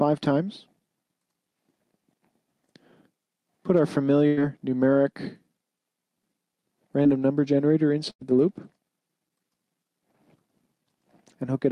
five times, put our familiar numeric random number generator inside the loop, and hook it